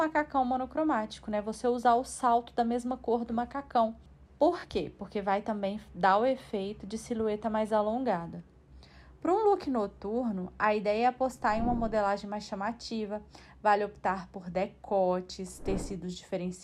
macacão monocromático, né? Você usar o salto da mesma cor do macacão. Por quê? Porque vai também dar o efeito de silhueta mais alongada. Para um look noturno, a ideia é apostar em uma modelagem mais chamativa. Vale optar por decotes, tecidos